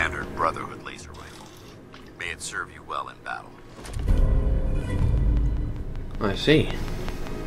standard Brotherhood laser rifle. May it serve you well in battle. I see.